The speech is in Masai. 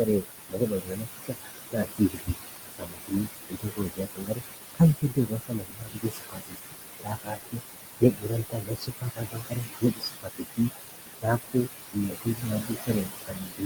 wore nikidolita tena pisha naa ii samakini. Ninje kulo otii atua enkare kake kelio kulo samakini ajo kisupati keeta afya, neinguranita neshipa tiatua enkare eweji supat etii. Niaku ina peyolou ajo wore samakini tene